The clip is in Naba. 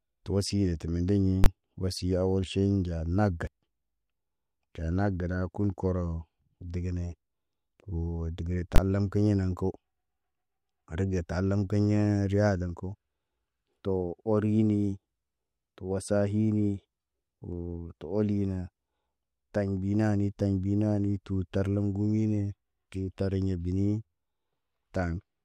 To osiye ti mendeɲẽ. Wasi ya olʃeŋg ga nag gat. Caan nak gada kuɲ korono, degene. Woo degene ta alam kiɲe naŋg ko. Adum ta alam kiɲẽ, riyada ko. Too or linii. To wasa hinii. Woo tu oline. Taɲ bi naanit taɲ binani tu tarnəm gumine. Tu tar ɲi binii. Tan,